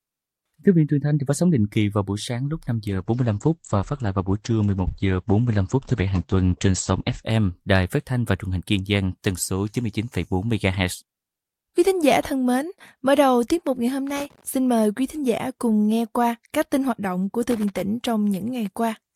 Thư viện truyền thanh thì phát sóng định kỳ vào buổi sáng lúc 5 giờ 45 phút và phát lại vào buổi trưa 11 giờ 45 phút thứ bảy hàng tuần trên sóng FM, đài phát thanh và truyền hình Kiên Giang, tần số 99,4 MHz. Quý thính giả thân mến, mở đầu tiết mục ngày hôm nay, xin mời quý thính giả cùng nghe qua các tin hoạt động của Thư viện tỉnh trong những ngày qua.